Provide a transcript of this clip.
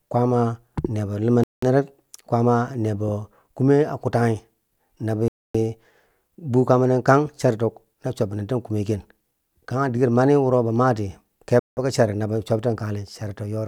kwaama a nebo luma nerek, kwaama a nebo kume a kutanghi na bi bu kwaama nin kang na char dok na chobbi nen ten kume ken, kanghe diger mani wo ba mati ke boki chari nabo chobten kale charito yori